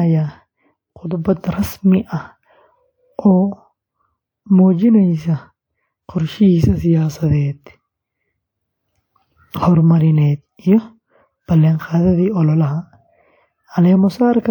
khudbad rasmi ah oo muujinaysa qorshihiisa siyaasadeed, horumarineed, iyo ballan-qaadyadii ololaha. Caleemo-saarka